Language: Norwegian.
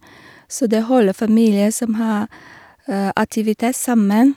Så det holder familier som har aktivitet, sammen.